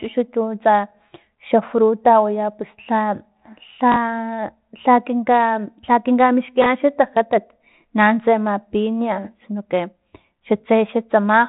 chuchut tu tsa xa fruta waya pus lha- lha- lha kinka lha kinkamixkiyan xa tajatat nanuntsa ama piña sino que xatse xan tsama